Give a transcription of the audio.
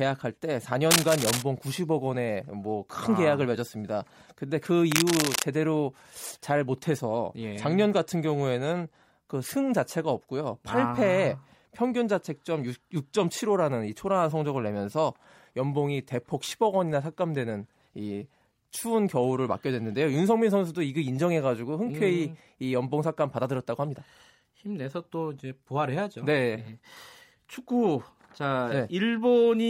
계약할 때 4년간 연봉 90억 원의 뭐큰 아. 계약을 맺었습니다. 근데 그 이후 제대로 잘 못해서 예. 작년 같은 경우에는 그 승 자체가 없고요. 8패에 아. 평균 자책점 6, 6.75라는 이 초라한 성적을 내면서 연봉이 대폭 10억 원이나 삭감되는 이 추운 겨울을 맞게 됐는데요. 윤성민 선수도 이거 인정해가지고 흔쾌히 음. 이 연봉 삭감 받아들였다고 합니다. 힘내서 또 이제 부활해야죠. 네. 네. 축구 자 네. 일본이